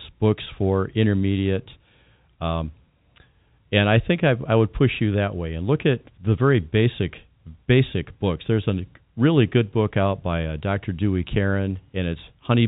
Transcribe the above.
books for intermediate. Um, and I think I, I, would push you that way and look at the very basic, basic books. There's a really good book out by uh, Dr. Dewey Caron, and it's Honeybee